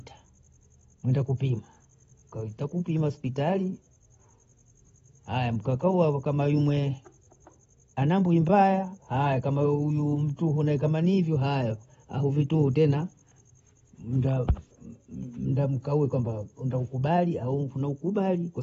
Mwenda kupima, ka utakupima spitali, aya mkakaua kama yumwe ana mbuyi mbaya aya, kama huyu mtu kama ni hivyo aya, ahu vituhu tena, nda mkauwe kwamba ndo mkubali au kuna ukubali kwa